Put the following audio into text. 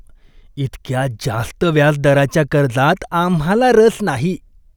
इतक्या जास्त व्याजदराच्या कर्जात आम्हाला रस नाही.